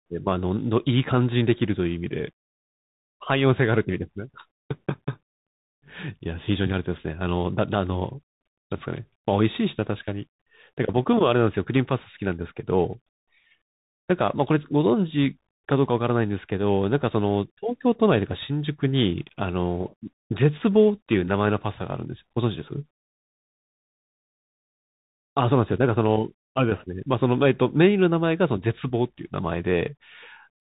て、まあ、あの、の、いい感じにできるという意味で、汎用性があるって意味ですね。いや、非常にあれですね。あの、だ、だあの、なんですかね。まあ、美味しいしな、確かに。てか僕もあれなんですよ。クリームパスタ好きなんですけど、なんか、まあ、これご存知かどうかわからないんですけど、なんかその、東京都内とか新宿に、あの、絶望っていう名前のパスタがあるんですよ。ご存知ですあ、そうなんですよ。なんかその、あれですね。まあ、その、えっと、メインの名前がその絶望っていう名前で、